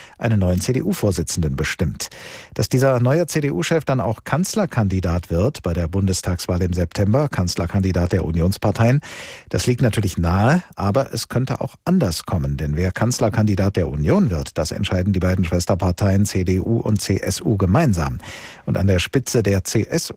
einen neuen CDU-Vorsitzenden bestimmt. Dass dieser neue CDU-Chef dann auch Kanzlerkandidat wird bei der Bundestagswahl im September, Kanzlerkandidat der Unionsparteien, das liegt natürlich nahe, aber es könnte auch anders kommen. Denn wer Kanzlerkandidat der Union wird, das entscheiden die beiden Schwesterparteien CDU und CSU gemeinsam. Und an der Spitze der CSU